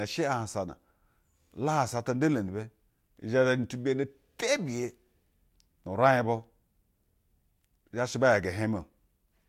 iyi she ahana na la ahansa ata nda ule ni be, i zhe zhe ni timbiyono tebiye. Nu uraij bu. Bi zha yaga hiewe o.